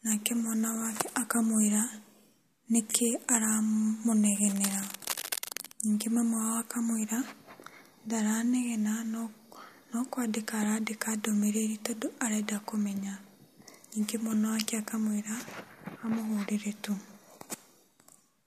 Nake mwana wake akamwĩra, nĩkĩ aramũnegenera. Nyingĩ mami wao akamwĩra ndaranegena no nokwandĩka arandĩka ndũmĩrĩri tondũ arenda kũmenya. Nyingĩ mwana wake akamwĩra, amũhũrĩre tu.